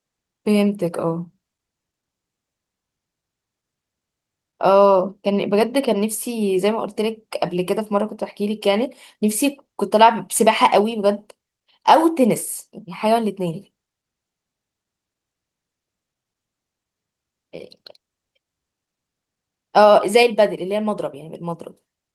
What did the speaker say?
فهمتك اه اه كان بجد كان نفسي زي ما قلت لك قبل كده في مره كنت بحكي لك يعني نفسي كنت العب سباحه قوي بجد او تنس يعني حاجه من الاثنين اه زي البادل اللي هي المضرب يعني المضرب